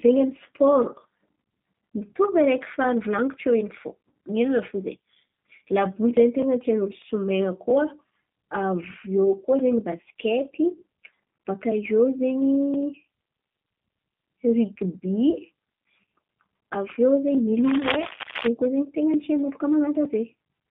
zen̈y amin'ny sipôro, mitovy araiky fa nivolan̈iko tiô in̈y fo, miran̈a fo zen̈y. Laboly zen̈y ten̈a ny tian'olo somain̈a koa aviô koa zen̈y basikety baka iô zen̈y rigibÿ aviô zen̈y milomoay. Zen̈y koa zen̈y ten̈a ny tian'olo koa man̈ano raha zen̈y.